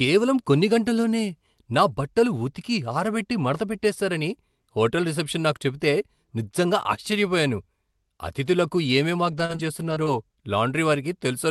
కేవలం కొన్ని గంటల్లోనే నా బట్టలు ఉతికి, ఆరబెట్టి, మడత పెట్టేస్తారని హోటల్ రిసెప్షన్ నాకు చెబితే నిజంగా ఆశ్చర్యపోయాను. అతిథులకు ఏమేం వాగ్దానం చేస్తున్నారో లాండ్రీ వారికి తెలుసో